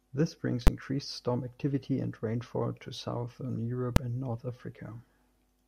This brings increased storm activity and rainfall to southern Europe and North Africa.